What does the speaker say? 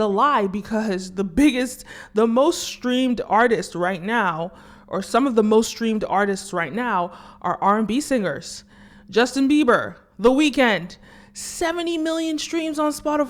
a lie because the biggest, the most streamed artists right now, or some of the most streamed artists right now, are R&B singers. Justin Bieber, The Weeknd, 70 million streams on Spotify